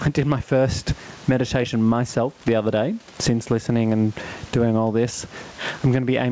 I did my first meditation myself the other day since listening and doing all this. I'm going to be aiming